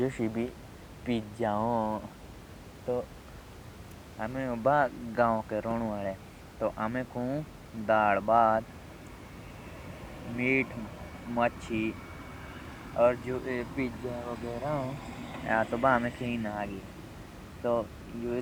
जुश इभी पिज्जा भी हो तो आमे खै तो अतना। पर जो कुनी खाओ तो तीन बेर पोसे हो जादा। ओर आमे गव के रहनो वाडे तो आमे जादा दाद भात खोउ